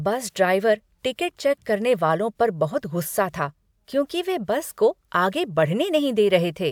बस driver ticket check करने वालों पर बहुत गुस्सा था क्योंकि वे बस को आगे बढ़ने नहीं दे रहे थे।